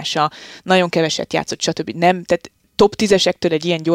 nagyon keveset játszott, stb. Nem, tehát top tízesektől egy ilyen gyors